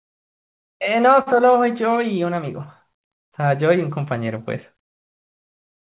Eh, no, solo voy yo y un amigo. O sea, yo y un compañero, pues.